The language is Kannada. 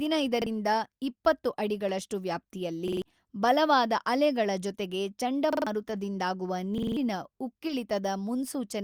೧೫ರಿಂದ ೨೦ ಅಡಿಗಳಷ್ಟು ವ್ಯಾಪ್ತಿಯಲ್ಲಿ, ಬಲವಾದ ಅಲೆಗಳ ಜೊತೆಗೆ ಚಂಡಮಾರುತದಿಂದಾಗುವ ನೀರಿನ ಉಕ್ಕಿಳಿತದ ಮುನ್ಸೂಚನೆ